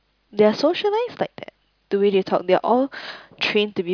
they are socialised like that the way they talk they are all trained to be